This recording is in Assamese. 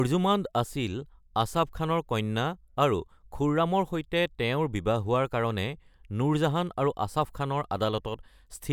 অৰ্জুমাণ্ড আছিল আছাফ খানৰ কন্যা আৰু খুৰমৰ সৈতে তেওঁৰ বিবাহ হোৱাৰ কাৰণে নুৰজাহান আৰু আছাফ খানৰ আদালতত